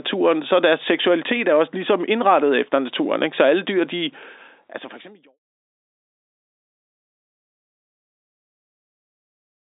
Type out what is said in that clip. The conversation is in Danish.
naturen, så deres seksualitet er også ligesom indrettet efter naturen. Ikke? Så alle dyr, de... Altså for eksempel hjorten, ikke? så knipper de om efteråret, og så får de unge om foråret, når ja, der er masser af dejlig mad